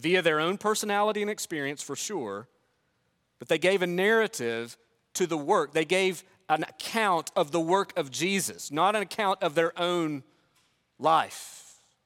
via their own personality and experience for sure, but they gave a narrative to the work. They gave an account of the work of Jesus, not an account of their own life.